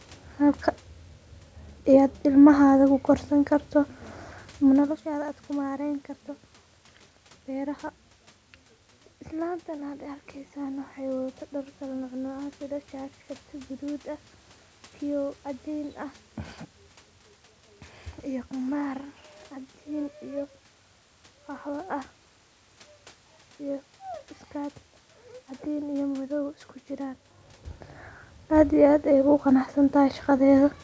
ayad ilmahaga kukorsani karto, ama noloshada kumareni karto beraha, islantan ad arkeysan waxay wadhata daar kalanocnoc ah, sidha jacket gadud ah, kiyo caadin ah, iyo qamar caadin iyo gaxwo ah, iyo iskat cadin iyo madow iskujiran, aad iyo aad ayay ogu qanacsantahay shaqadeda.